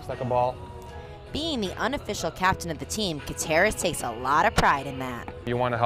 like a ball. Being the unofficial captain of the team, Kottaras takes a lot of pride in that. You want to help